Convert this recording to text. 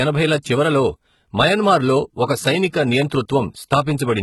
ఎనభైల చివరలో మయన్మార్ లో ఒక సైనిక నియంతృత్వం స్థాపించబడింది.